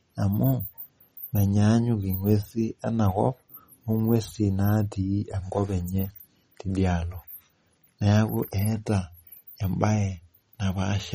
amu menyaanyuk inguesi enakop onguesi natii enkop enye tedialo, neaku eata embaye napaashare